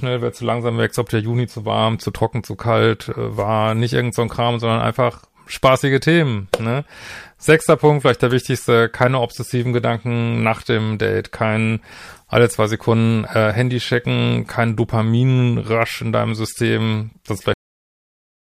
schnell wird, zu langsam wächst, ob der Juni zu warm, zu trocken, zu kalt äh, war, nicht irgend so ein Kram, sondern einfach spaßige Themen. Ne? Sechster Punkt, vielleicht der wichtigste, keine obsessiven Gedanken nach dem Date, kein alle zwei Sekunden äh, Handy checken, kein Dopamin-Rush in deinem System. Das ist vielleicht